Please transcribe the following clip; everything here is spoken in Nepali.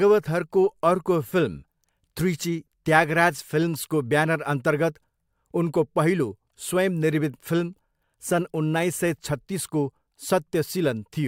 भागवथरको अर्को फिल्म त्रिची त्यागराज फिल्म्सको ब्यानरअन्तर्गत उनको पहिलो स्वयं निर्मित फिल्म सन् उन्नाइस सय छत्तिसको 'सत्यसिलन' थियो।